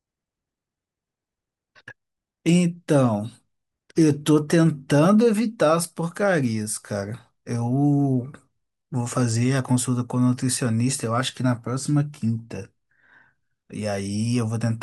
Então, eu tô tentando evitar as porcarias, cara. Eu vou fazer a consulta com o nutricionista, eu acho que na próxima quinta. E aí eu vou